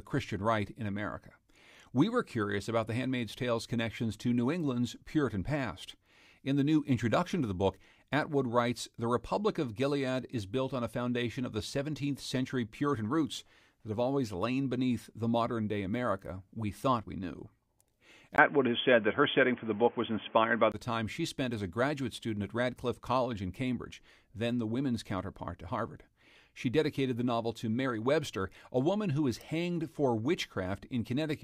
Christian right in America. We were curious about The Handmaid's Tale's connections to New England's Puritan past. In the new introduction to the book, Atwood writes The Republic of Gilead is built on a foundation of the 17th century Puritan roots that have always lain beneath the modern day America we thought we knew. Atwood has said that her setting for the book was inspired by the time she spent as a graduate student at Radcliffe College in Cambridge, then the women's counterpart to Harvard. She dedicated the novel to Mary Webster, a woman who was hanged for witchcraft in Connecticut